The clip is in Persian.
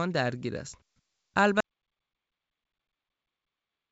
آن درگیر است البته